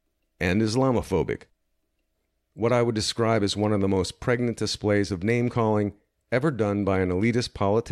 and Islamophobic. What I would describe as one of the most pregnant displays of name calling ever done by an elitist politician